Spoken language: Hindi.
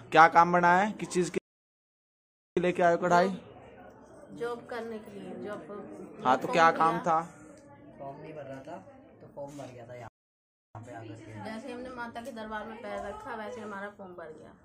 क्या काम बना है किस चीज के लेके आयो कढ़ाई जॉब करने के लिए जॉब हाँ तो क्या काम था फॉर्म नहीं भर रहा था तो फॉर्म भर गया था यहाँ पे आकर जैसे हमने माता के दरबार में पैर रखा वैसे हमारा फॉर्म भर गया